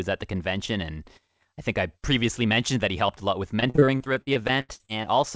was at the convention, and I think I previously mentioned that he helped a lot with mentoring throughout the event, and